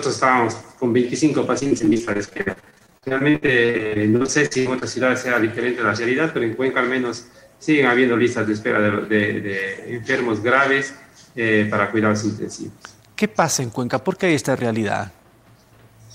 estábamos con 25 pacientes en lista de espera. Realmente eh, no sé si en otras ciudades sea diferente la realidad, pero en Cuenca al menos siguen habiendo listas de espera de, enfermos graves eh, para cuidados intensivos. ¿Qué pasa en Cuenca? ¿Por qué hay esta realidad?